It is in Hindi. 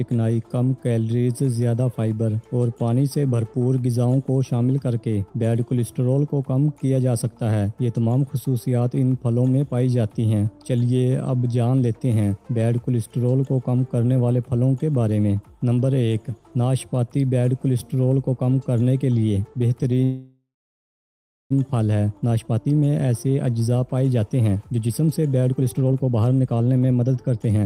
चिकनाई कम कैलरीज ज़्यादा फाइबर और पानी से भरपूर गज़ाओं को शामिल करके बैड कोलेस्ट्रोल को कम किया जा सकता है ये तमाम खसूसियात इन फलों में पाई जाती हैं चलिए अब जान लेते हैं बैड कोलेस्ट्रोल को कम करने वाले फलों के बारे में नंबर एक नाशपाती बैड कोलेस्ट्रोल को कम करने के लिए बेहतरीन फल है नाशपाती में ऐसे अज्जा पाए जाते हैं जो जिसम से बैड कोलेस्ट्रोल को बाहर निकालने में मदद करते हैं